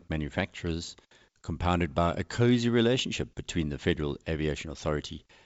manufacturers, compounded by a cozy relationship between the Federal Aviation Authority